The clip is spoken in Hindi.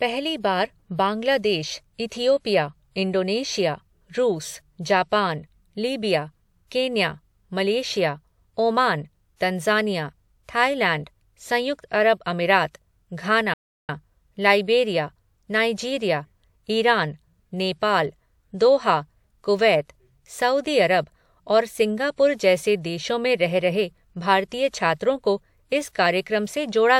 पहली बार बांग्लादेश, इथियोपिया, इंडोनेशिया, रूस, Japan, Libya, Kenya, Malaysia, Oman, Tanzania, Thailand, संयुक्त अरब अमीरात, Ghana, Liberia, Nigeria, Iran, Nepal, Doha, Kuwait, Saudi अरब और सिंगापुर जैसे देशों में रह रहे भारतीय छात्रों को इस कार्यक्रम से जोड़ा